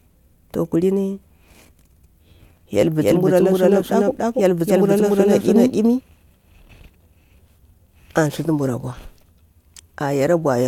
to kahin hyel vusu mburu ala suna ɗaku hyel vasu mburu ala suna ɗimi an sutu mburu akwa ayani a bwa